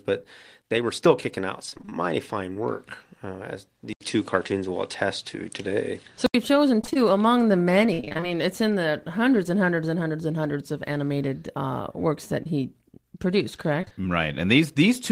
but they were still kicking out some mighty fine work, uh, as these two cartoons will attest to today. So we've chosen two among the many. I mean, it's in the hundreds and hundreds and hundreds and hundreds of animated uh, works that he produced, correct? Mm, right, and these these